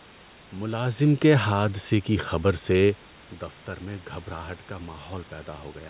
ملازم کے حادثے کی خبر سے دفتر میں گھبراہٹ کا ماحول پیدا ہو گیا